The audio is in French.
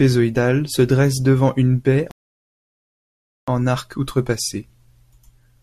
trapézoïdale se dresse devant une baie en arc outrepassé.